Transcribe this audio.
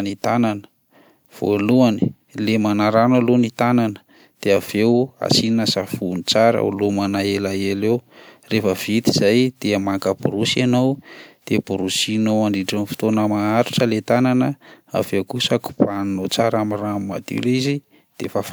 ny tanana: voalohany, lemana rano aloha ny tanana de avy eo asiana savony tsara, lomana elaela eo, rehefa vita zay dia maka borosy ianao de borosianao mandritry ny fotoana maharitra lay tanana avy eo kosa kobaninao tsara amin'ny rano madio lay izy de